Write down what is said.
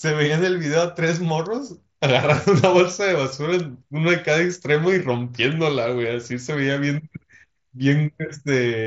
Se veía en el video a tres morros agarrando una bolsa de basura, en uno de cada extremo y rompiéndola, güey. Así se veía bien, bien, este,